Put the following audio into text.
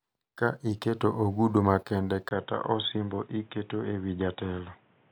Ka iketo ogudu makende kata osimbo iketo e wi jatelo,